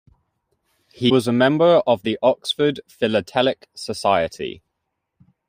He was a member of the Oxford Philatelic Society.